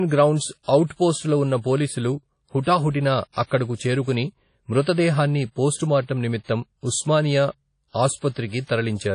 Grounds out పోస్టులో ఉన్న పోలీసులు, హుటాహుటిన అక్కడకు చేరుకుని, మృతదేహాన్ని పోస్టుమార్టం నిమిత్తం, ఉస్మానియా ఆసుపత్రికి తరలించారు.